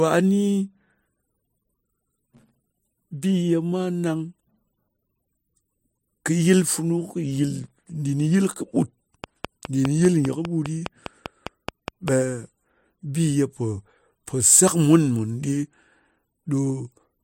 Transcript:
a ni, bi ye mwa nang kɨ yɨl funu, kɨ yɨl nɗin yɨl kɨɓut, nɗin yɨl nyɨ kɨɓut ɗɨ, ɓe bi ye pò se kɨ mun-mùn nɗe ɗo,